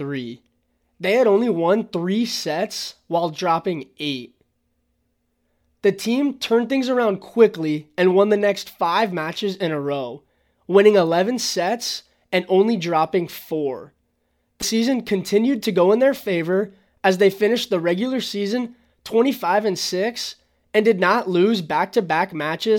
three. They had only won three sets while dropping eight. The team turned things around quickly and won the next five matches in a row, winning 11 sets and only dropping four. season continued to go in their favor as they finished the regular season 25 and 6 and did not lose back to back matches